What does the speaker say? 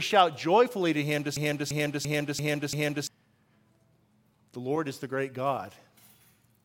shout joyfully to him, to the Lord is the great God.